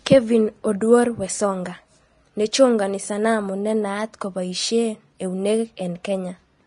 Kevin Oduor Wesonga:Nechongani sanamu nenaat kopoishei eunek eng Kenya.